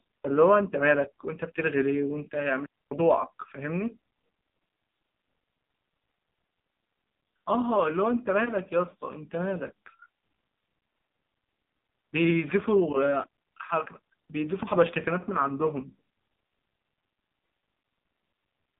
فاللي هو أنت مالك وأنت بترغي ليه وأنت يعني موضوعك فاهمني؟ آه اللي هو أنت مالك يا اسطى أنت مالك بيضيفوا آه، حاجة بيضيفوا حبشتكنات من عندهم